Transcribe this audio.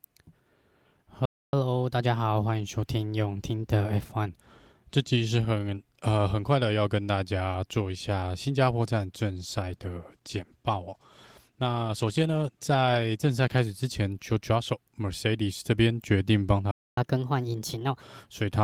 Hello，大家好，欢迎收听永听的 F1。这集是很呃很快的，要跟大家做一下新加坡站正赛的简报哦。那首先呢，在正赛开始之前，Jojo Russell Mercedes 这边决定帮他更换引擎哦，所以他